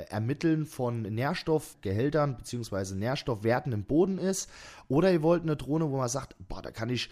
äh, Ermitteln von Nährstoffgehältern bzw. Nährstoffwerten im Boden ist. Oder ihr wollt eine Drohne, wo man sagt, boah, da kann ich